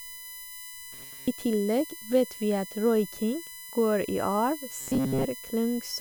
- I tillegg vet vi at røyking går i arv, sier Klungsøyr.